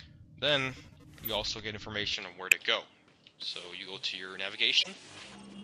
then you also get information on where to go so you go to your navigation